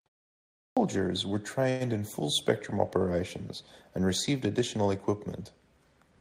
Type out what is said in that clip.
The soldiers were trained in full spectrum operations and received additional equipment.